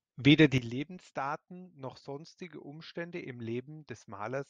Weder die Lebensdaten noch sonstige Umstände im Leben des Malers